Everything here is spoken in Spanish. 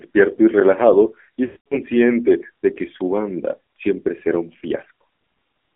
despierto y relajado y es consciente de que su banda siempre será fiasco.